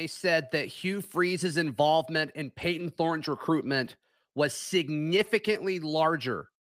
said that Hugh Freeze's involvement in Payton Thorne's recruitment was significantly larger